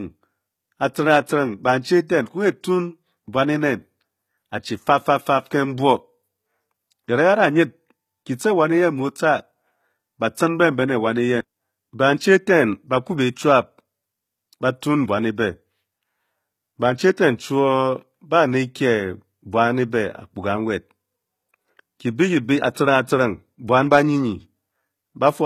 a-tcenyring a-tcenyring banchi eteng bi kuong e-tun buan e-nen, achi fab fab ke nbuo kyringhe a-da nyid ki tce wan eyen mo tca, ba tcen mbe mbe ne wan eyen, banchi e-ten ba ku be chuap ba tun buan e-be, banchi eten cho o ba ne e-kye buan e-be akpugha nwed, kibe kibe a-tcenyring a-tcenyring buan ba nyinyin, ba fu